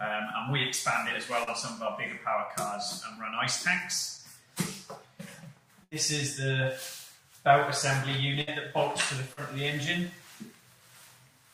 Um, and we expand it as well on some of our bigger power cars and run ice tanks. This is the belt assembly unit that bolts to the front of the engine.